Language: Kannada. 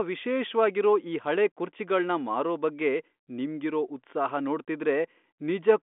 ವಿಶೇಷ್ವಾಗಿರೋ ಈ ಹಳೇ ಕುರ್ಚಿಗಳ್ನ ಮಾರೋ ಬಗ್ಗೆ ನಿಮ್ಗಿರೋ ಉತ್ಸಾಹ ನೋಡ್ತಿದ್ರೆ ನಿಜಕ್ಕೂ